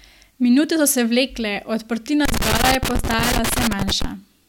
Minute so se vlekle, odprtina zgoraj pa je postajala vse manjša.